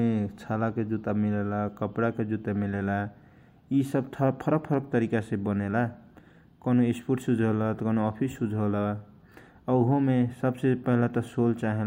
साला के जुता कपडा के जुता मिलेला यि सब फरक फरक तरिका छे बनेला कौनो स्पोर्ट छुज होवेला ता कौनो अफीस सुज होला ओ उहो में सबसे पहिला सोल चाहेला